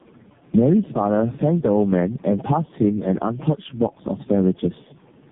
Mary's father thanked the old man and passed him an untouched box of sandwiches